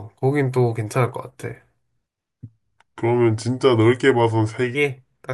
거긴 또 괜찮을 것 같아. 그러면 진짜 넓게 봐선 세 개. 딱